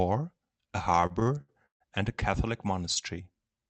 fort, a harbour and a catholic monastery.